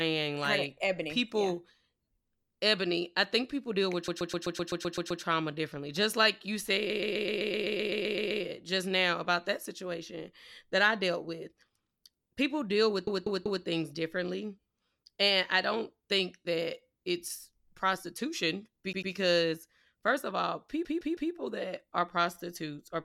saying. Like Ebony. people, yeah. Ebony. I think people deal with trauma differently. Just like you said just now about that situation that I dealt with. People deal with things differently, and I don't think that it's prostitution because first of all, people that are prostitutes or